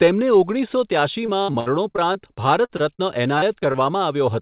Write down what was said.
તેમને ઓગણીસસો ત્યાશીમાં મરણોપરાંત ભારત રત્ન એનાયત કરવામાં આવ્યો